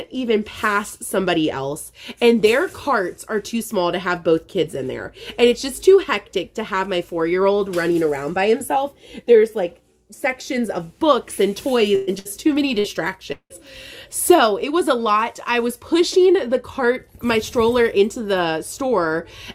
even pass somebody else and their carts are too small to have both kids in there. And it's just too hectic to have my four-year-old running around by himself. There's like sections of books and toys and just too many distractions. So it was a lot. I was pushing the cart, my stroller into the store